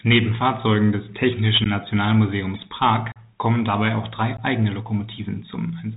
Neben Fahrzeugen des "Technischen Nationalmuseums Prag" kommen dabei auch drei eigene Lokomotiven zum